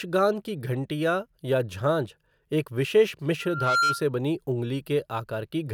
यक्षगान की घंटियां या झांझ एक विशेष मिश्र धातु से बनी उंगली के आकार की